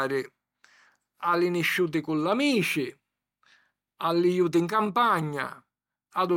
a li nisciuti cu l'amici, a li juti 'n campagna, a lu